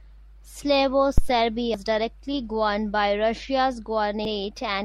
Slavo-Serbia directly governed by Russia's Governing Senate and